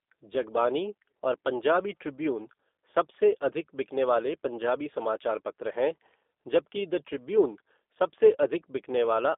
जगबानी और पंजाबी ट्रिब्यून सबसे अधिक बिकने वाले पंजाबी समाचार पत्र हैं जबकि द ट्रिब्यून सबसे अधिक बिकने वाला